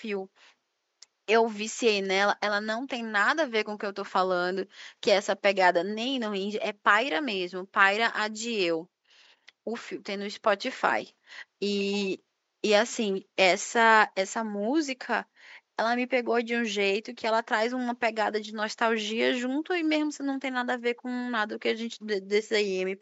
Fio. Eu viciei nela, ela não tem nada a ver com o que eu tô falando, que é essa pegada nem no indie, é Paira mesmo, Paira Adieu, o filme tem no Spotify. E, e assim, essa essa música, ela me pegou de um jeito que ela traz uma pegada de nostalgia junto e mesmo se não tem nada a ver com nada que a gente de- desse aí,